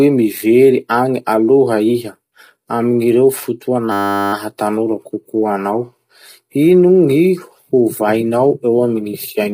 mivery agny aloha iha amignireo fotoa naha tanora kokoa anao. Ino gny hovainao eo amin'ny